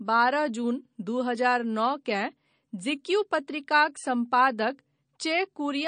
बारह जून दू हजार नओ केँ, जीक्यू पत्रिकाक सम्पादक चे